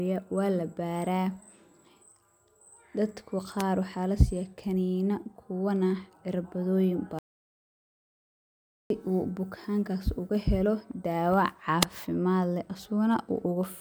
waa la baara, dadka qaar waxaa lasiiya kaniina kuwa qaar na cirbada baa uu bukaankaas uu uhelo daawo cafimaad leh asagana uu ugu